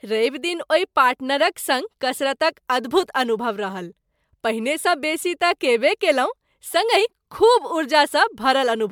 रवि दिन ओहि पार्टनरक सङ्ग कसरतक अद्भुत अनुभव रहल। पहिनेसँ बेसी तँ कयबे कयलहुँ सङ्गहि खूब ऊर्जासँ भरल